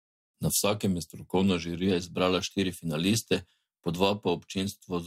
Na vsakem je strokovna žirija izbrala štiri finaliste, po dva pa občinstvo